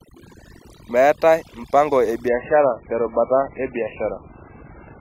Meetae mpango e biashara terubata ebiashara.